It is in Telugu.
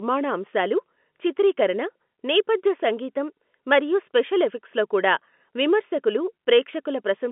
నిర్మాణ అంశాలు, చిత్రీకరణ, నేపథ్య సంగీతం, మరియు స్పెషల్ ఎఫెక్ట్స్ కూడా విమర్శకులు, ప్రేక్షకుల